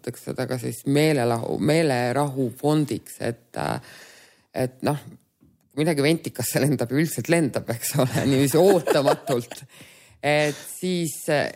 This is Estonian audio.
seda ka siis meelerahu, meelerahufondiks, et, äh, et noh, midagi ventikasse lendab, üldiselt lendab, eks ole, niiviisi ootamatult. et siis, et